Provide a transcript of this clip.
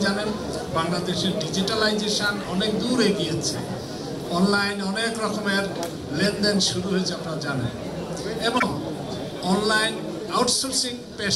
জানেন বাংলাদেশের ডিজিটালাইজেশন অনেক দূর এগিয়েছে অনলাইন অনেক রকমের লেনদেন শুরু হয়েছে আপনারা জানেন এবং অনলাইন আউটসোর্সিং পেশা